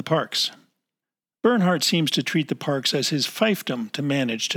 parks. Bernhardt seems to treat the parks as his fiefdom to manage to